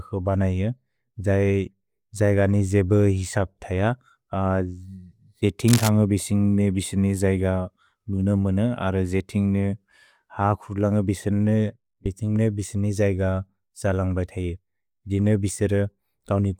क्स बनेइन। जै जैगनि जेब हेसब् थय। जेतिन्ग् थन्ग बिसिन्ग्ने बिसिन्ग्ने जैग मुन मुन। अर जेतिन्ग्ने ह कुरेक् लन्ग बिसिन्ग्ने बिसिन्ग्ने जैग क्स लन्ग्ब थये। दिनौ बिसेर जौनि